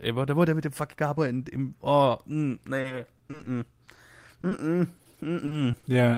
Ey, da wurde er mit dem Fuck Haber in, im, oh, mm, nee, mm, mm, mm, mm, mm, mm. Ja,